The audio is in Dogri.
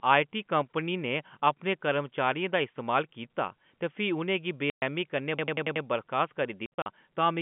आई. टी. कंपनी ने अपने कर्मचारियें दा इस्तेमाल कीता ते फ्ही उʼनें गी बेरैह्‌मी कन्नै बर्खास्त करी दित्ता तां